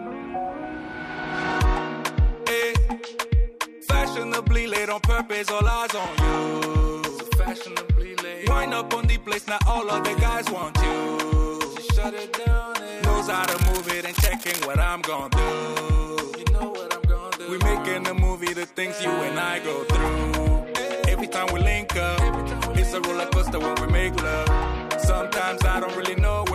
Hey, fashionably late on purpose, all eyes on you. So fashionably late. Wind up on the place, now all other guys want you. She shut it down. It Knows how to move it and checking what I'm gonna do. You know what I'm gonna do. We making a movie, the things you and I go through. Every time we link up, it's a roller coaster when we make love. Sometimes I don't really know